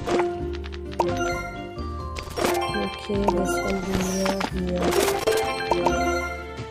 Okay, this will